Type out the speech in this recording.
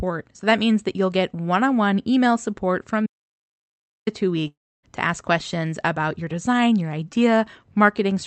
support. So that means that you'll get one on one email support from the two weeks to ask questions about your design, your idea, marketing